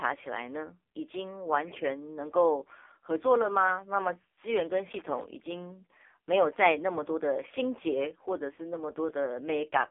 察起来呢，已经完全能够合作了吗？那么资源跟系统已经没有在那么多的心结，或者是那么多的美感，